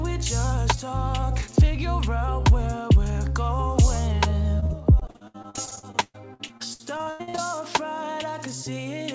see it